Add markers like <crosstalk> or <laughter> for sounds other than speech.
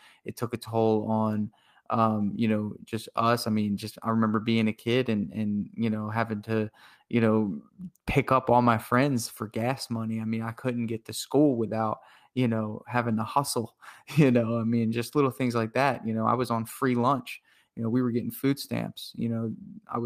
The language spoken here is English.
it took a toll on um, you know, just us. I mean, just I remember being a kid and and you know having to, you know, pick up all my friends for gas money. I mean, I couldn't get to school without you know having to hustle. <laughs> You know, I mean, just little things like that. You know, I was on free lunch. You know, we were getting food stamps. You know, I